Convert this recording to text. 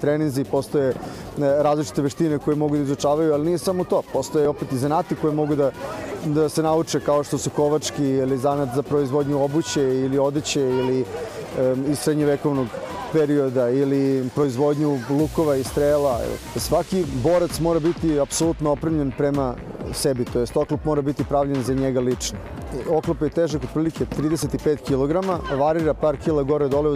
treninzi, postoje e, različite veštine koje mogu da izučavaju, ali nije samo to. Postoje opet i zanati koje mogu da, da se nauče kao što su kovački ili zanat za proizvodnju obuće ili odeće ili um, iz srednjevekovnog perioda ili proizvodnju lukova i strela. Svaki borac mora biti apsolutno opremljen prema sebi, to je stoklup mora biti pravljen za njega lično oklop je težak otprilike 35 kg, varira par kila gore dole u